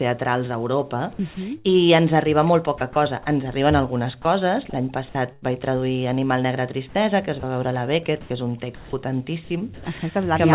teatrals a Europa uh mhm. -huh. i ens arriba molt poca cosa. Ens arriben algunes coses. L'any passat vaig traduir Animal Negre Tristesa, que es va veure a la Beckett, que és un text potentíssim, Exacte, que